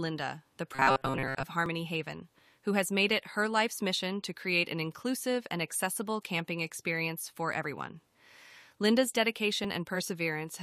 Linda, the proud owner of Harmony Haven, who has made it her life's mission to create an inclusive and accessible camping experience for everyone. Linda's dedication and perseverance